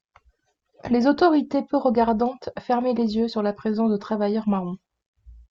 Les autorités peu regardantes fermaient les yeux sur la présence de travailleurs Marrons.